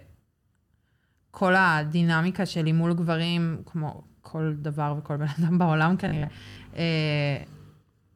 כל הדינמיקה שלי מול גברים, כמו כל דבר וכל בן אדם בעולם כנראה, אה,